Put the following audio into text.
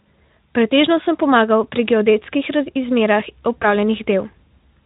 Pretežno sem pomagal pri geodetskih izmerah opravljenih del.